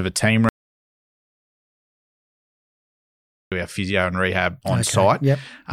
of a team do our physio and rehab on okay. site. Yep.